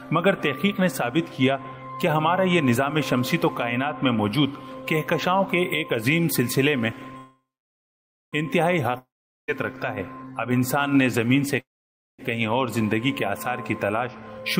मगर तहकीक ने साबित किया कि हमारा ये निज़ाम शमसी तो कायनात में मौजूद कहकशाओं के एक अजीम सिलसिले में इंतहाई हकीर हैसियत रखता है अब इंसान ने ज़मीन से कहीं और ज़िंदगी के आसार की तलाश